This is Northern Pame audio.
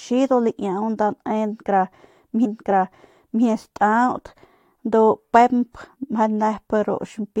raxi njuande laiau ne kara mjie staut ndu pemp meje nep ru